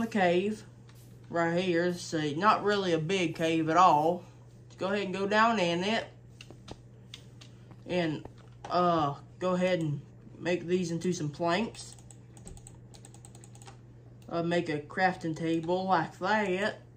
the cave right here. See, a, not really a big cave at all. Let's go ahead and go down in it. And uh, go ahead and make these into some planks. Uh, make a crafting table like that.